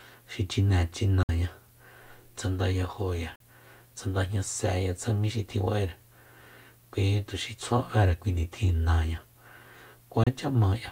xi chunéechi náañá tsa ndayajoya tsa ndajña sýa tsa mí xi tjiba'ere kuinga tuxi tsjua b'ere kui nitjin náañá kuacha ma k'ia